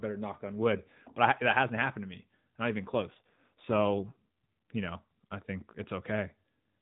better knock on wood, but I, that hasn't happened to me, not even close. So, you know, I think it's okay.